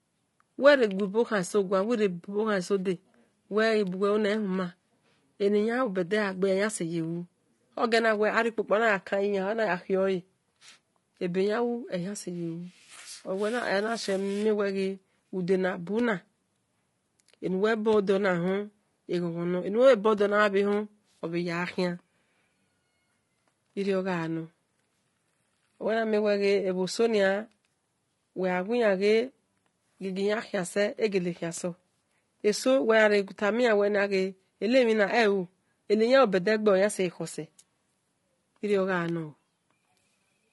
uwe na ghe gue bheso guani, eyahono odian bhi, eyukpo-kpo kaiya echourebi eyanlu, ole yan saye lu ude na buna, enume bulude onahon egho naghon nor, enum bui ude omhahon, obhe yaghakin irio gha no, uwe na mue ghe ebho eso ruo, uwe gha wi-yan gha guiwe yan khion se egehe whian so, eso we uwe gha retuo mi we ghe eri emhina ghe ruen ri eyan lu bha edegbe ole yarise yekhose irio gha no.